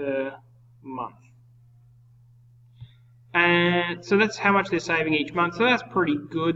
per month. And so that's how much they're saving each month. So that's pretty good.